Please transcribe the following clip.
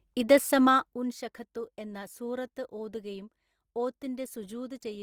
ഇദസ്സമാഉൻശഖത്തു എന്ന സൂറത്തു ഓതുകയും ഓത്തിന്റെ സുജൂദ്